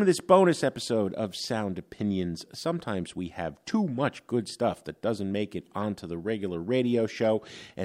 to this bonus episode of Sound Opinions. Sometimes we have too much good stuff that doesn't make it onto the regular radio show,